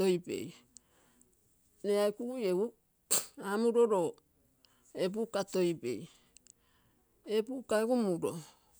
toi pei. Mne iai kugui egu amuro lo ee buka toi pei, ee buka egu muro,